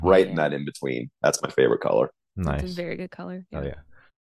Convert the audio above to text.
mm-hmm. right in that in between. That's my favorite color. Nice, a very good color. Yeah. Oh yeah.